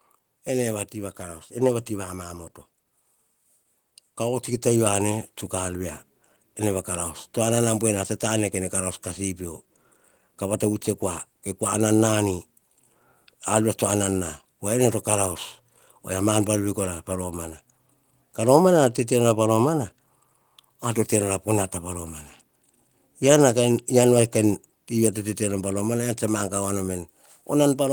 ene vati va karaus, ene vati ama moto, kauvo kita yiu na ne, ene vati va karaus tane, kene kakaraus kasei pio ka vata vuts e kua, ke kua anana ni, arvia tse kua anana nani? Arvia tso anan, pove ne to karaus. Oyia, ar buana vi kora pa romana, ma ar buar veri kora pa ro mana. Pa romana nara tete nora po nata pa romana ean kain tivia, to tete nom pa romana ean tsa ma gava voa nom veni, nan pa